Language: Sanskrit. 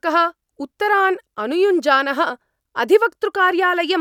उत्तरान् अनुयुञ्जानः अधिवक्तृकार्यालयं